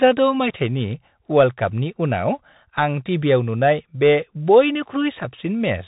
2006 मायथाइनि वर्ल्ड कापनि उनाव आं टि.भि.आव नुनाय बे बइनिख्रुइ साबसिन मेच।